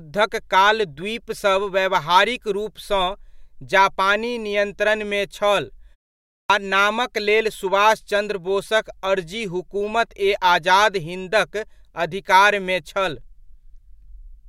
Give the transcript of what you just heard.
युद्धक काल द्वीपसब व्यावहारिक रूपसँ जापानी नियंत्रणमे छल नामक लेल सुभाष चंद्र बोसक अर्जी हुकुमत ए आजाद हिंदक अधिकारमे छल।